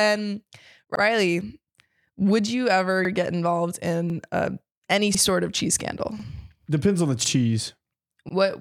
and Riley. Would you ever get involved in uh, any sort of cheese scandal? Depends on the cheese. What